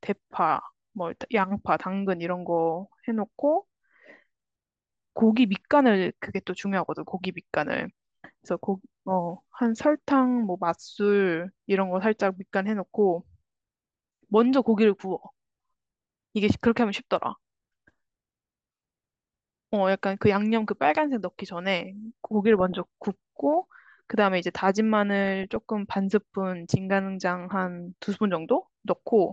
대파, 뭐 일단 양파, 당근 이런 거 해놓고 고기 밑간을 그게 또 중요하거든. 고기 밑간을. 그래서 고, 어, 한 설탕, 뭐 맛술 이런 거 살짝 밑간 해놓고 먼저 고기를 구워. 이게 그렇게 하면 쉽더라. 어, 약간 그 양념 그 빨간색 넣기 전에 고기를 먼저 굽고 그다음에 이제 다진 마늘 조금 반 스푼, 진간장 한 두 스푼 정도 넣고